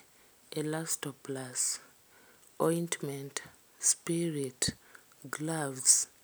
elastoplus, ointment, spirit, gloves,